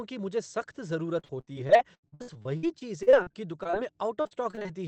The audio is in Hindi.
की मुझे सख्त ज़रुरत होती है, बस वही चीज़ें आपकी दुकान में आउट ऑफ़ स्टॉक रहती